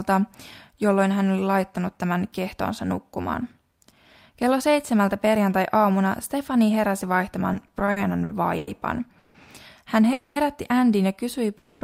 jolloin hän oli laittanut tämän kehtoonsa nukkumaan. Kello seitsemältä perjantai-aamuna Stefani heräsi vaihtamaan Brianan vaipan. Hän herätti Andyn ja kysyi